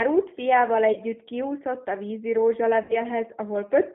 rút fiával együtt kiúszott a vízirózsalevélhez, ahol Pöttöm